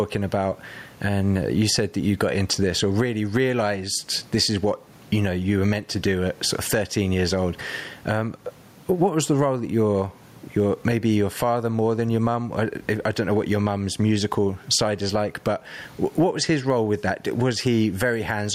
talking about, and you said that you got into this or really realized this is what you know you were meant to do at sort of 13 years old. Um, what was the role that your your maybe your father more than your mum? I, I don't know what your mum's musical side is like, but what was his role with that? Was he very hands